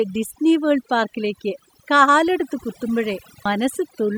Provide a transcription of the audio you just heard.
Disney World പാർക്കിലേക്ക് കാലെടുത്തു കുത്തുമ്പഴേ മനസ്സ്